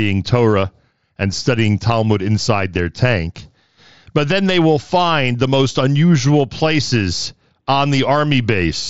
Torah and studying Talmud inside their tank. But then they will find the most unusual places on the army base